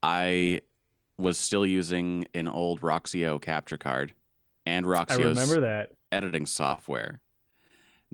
I was still using an old Roxio capture card and Roxio's editing software.